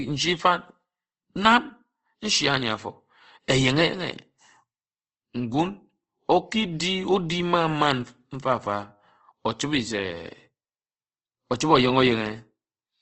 nshi fań nam nshi ānyi āfo eyenghe nne ngūn oki di odi mań mań mfa-mfa ochibe se ochibe orenghe oyenghe